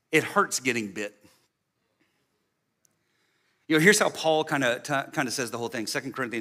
it hurts getting bit. You know, here's how Paul kind of kind of says the whole thing. Second Corinthians